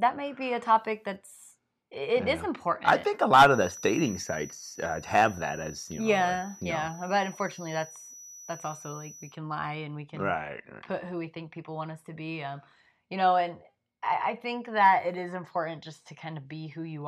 that may be a topic that's it yeah. is important. I think a lot of the dating sites uh, have that as you know. Yeah, like, you yeah, know. but unfortunately, that's that's also like we can lie and we can right, put who we think people want us to be. Um, you know, and I, I, think that it is important just to kind of be who you